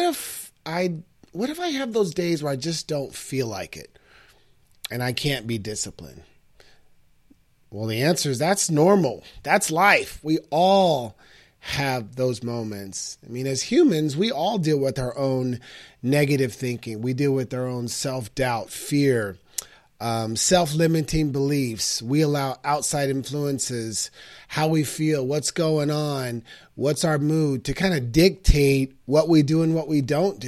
if I what if I have those days where I just don't feel like it and I can't be disciplined? Well, the answer is that's normal. That's life. We all have those moments. I mean, as humans, we all deal with our own negative thinking. We deal with our own self doubt, fear, um, self limiting beliefs. We allow outside influences, how we feel, what's going on, what's our mood to kind of dictate what we do and what we don't